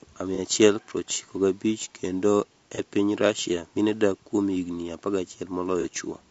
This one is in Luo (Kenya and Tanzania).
195 kendo piny Rusia mine dak kuom higni 11 moloyo chwo.